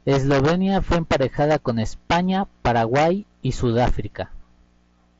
Eslovenia fue emparejada con España, Paraguay y Sudáfrica.